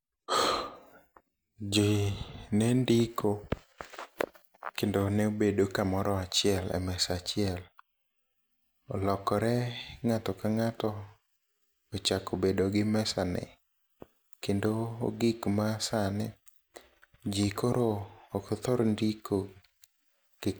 Jii nendiko, kendo nebedo kamoro achiel e mesa achiel. Olokore ng'ato kang'ato ochako bedogi mesane. Kendo gik masani, jii koro okthor ndiko gi